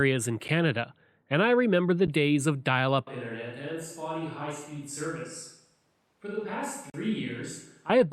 areas in Canada, and I remember the days of dial up internet and spotty high speed service. For the past three years, I have